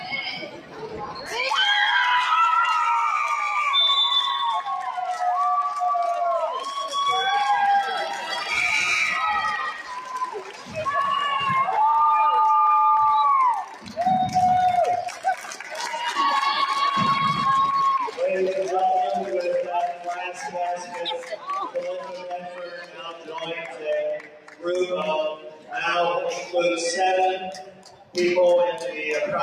Netherlands